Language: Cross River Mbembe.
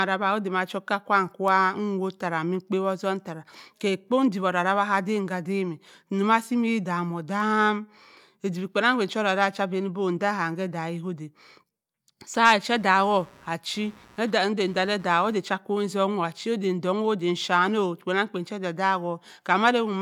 arrawi odu macha okka kwaam ẹ wo ẹmẹkpa ozum thara kẹ okpo eduwi orra-rawi ka adam-adam ẹdomma simmi edam-odum eduwi cho rara-va abẹn bo kam kke odammi kkoda sa sẹ odak kwu achi oda cha eden oda cha akwonng isong oda ẹdonni oda ẹshanni ede-dak-oo kamm ma bi owowa